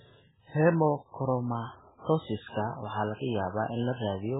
Hemochromatosiska waxaa laga yaabaa in la raadiyo